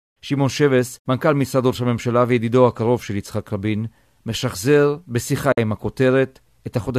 שמעון שבס, מנכ"ל משרד ראש הממשלה וידידו הקרוב של יצחק רבין, משחזר בשיחה עם הכותרת את החודשים